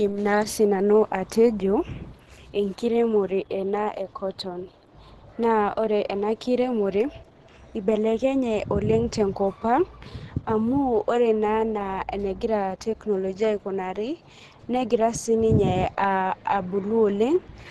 naa sinanu atejo enkiremore ena e cotton naa ore ena kiremore ibelekenye oleng tenkop ang amu ore naa enaa enegira teknolojia aikunari negira sininye uh abulu oleng